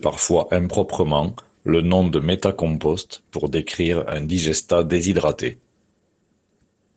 parfois improprement le nom de méthacompost pour décrire un digestat déshydraté.